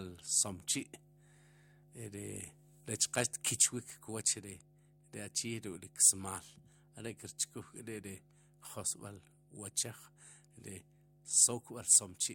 somechi'l ri rech qal xtkichwik kwoch ri ri achii ruk'ri ksmaal are'kir chkuj k'ri'ri josb'al wochaj ri sokb'al somechi'l.